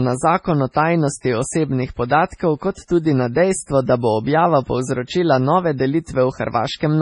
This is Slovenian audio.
na zakon o tajnosti osebnih podatkov kot tudi na dejstvo, da bo objava povzročila nove delitve v hrvaškem